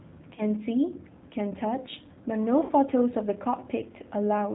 can see can touch but no photos of the cockpit allowed